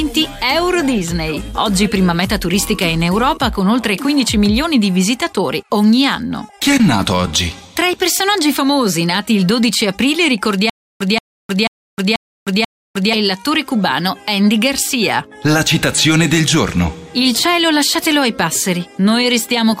Euro Disney, oggi prima meta turistica in Europa con oltre 15 milioni di visitatori ogni anno. Chi è nato oggi? Tra i personaggi famosi nati il 12 aprile ricordiamo e l'attore cubano Andy Garcia. La citazione del giorno. Il cielo lasciatelo ai passeri, noi restiamo